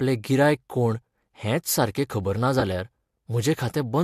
आपलें गिरायक कोण हेंच सारकें खबर ना जाल्यार म्हजें खातें बंद